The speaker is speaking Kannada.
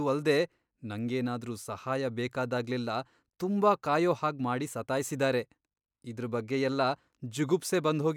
ಅಲ್ದೇ ನಂಗೇನಾದ್ರೂ ಸಹಾಯ ಬೇಕಾದಾಗ್ಲೆಲ್ಲಾ ತುಂಬಾ ಕಾಯೋ ಹಾಗ್ ಮಾಡಿ ಸತಾಯ್ಸಿದಾರೆ. ಇದ್ರ್ ಬಗ್ಗೆಯೆಲ್ಲ ಜುಗುಪ್ಸೆ ಬಂದ್ಹೋಗಿದೆ